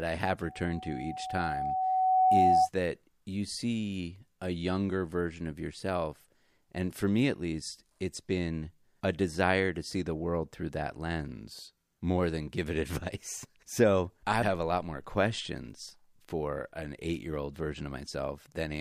I have returned to each time is that you see a younger version of yourself. And for me, at least, it's been a desire to see the world through that lens more than give it advice. So I have a lot more questions for an eight year old version of myself than